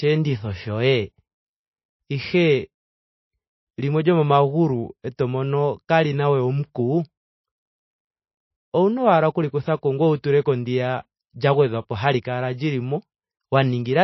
osheenditho shoye ihe limwe lyomomagulu eto mono we kaalina we omuku. owuna ashike okuli kutha ko ngoye wu tuleko ndiya lya gwedhwapo hali kala lili mo. wa ningila